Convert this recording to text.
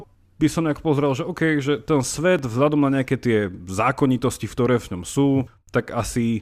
by som nejak pozrel, že OK, že ten svet vzhľadom na nejaké tie zákonitosti, v ktoré v ňom sú, tak asi